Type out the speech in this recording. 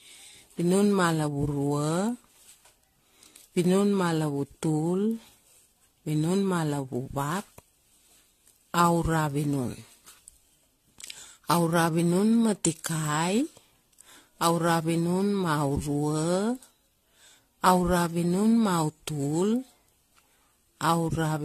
vinun ma lavurua, vinun ma lavutul, vinun ma lavuvat, aura vinun. Aura vinun ma tikai, aura vinun ma urua, aura vinun ma utul, aura